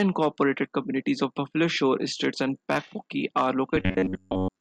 unincorporated communities of Buffalo Shore Estates and Packwaukee are located in the town.